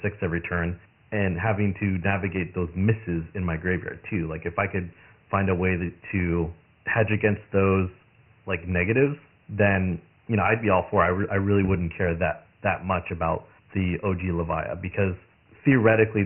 six every turn and having to navigate those misses in my graveyard too. Like if I could find a way to hedge against those like negatives, then you know I'd be all for. I, re- I really wouldn't care that that much about the OG Levia because theoretically